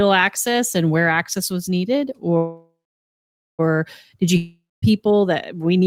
access and where access was needed, or did you people that we